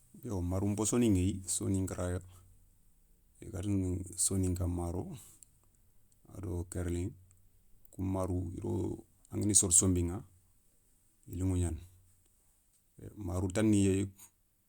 Yo maroun possonin ηéyi soninkaraya yo i ga tini soninka maro ado karli kou marou ido angani soro sonbiηa i liηugnani marou tani yéyi,